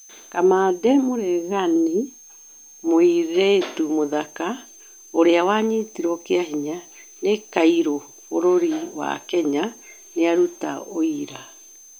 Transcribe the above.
Kamande mũreganĩ: mũĩretũ mũthaka 'ũrĩa ũranyĩtĩrwo kĩahĩnya' nĩ kaĩrũ bũrũri wa Kenya nĩarũta ũĩra